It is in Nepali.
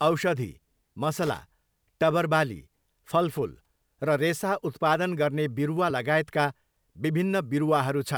औषधी, मसला, टबर बाली, फलफूल र रेसा उत्पादन गर्ने बिरुवा लगायतका बिभिन्न बिरुवाहरू छन्।